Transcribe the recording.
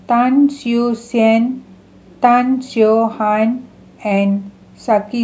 Tan Siew Sin Tan Swie Han and